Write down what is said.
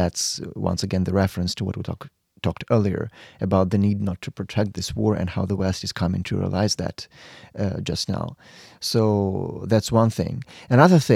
that's, once again, the reference to what we talk, talked earlier about the need not to protect this war and how the West is coming to realize that uh, just now. So that's one thing. Another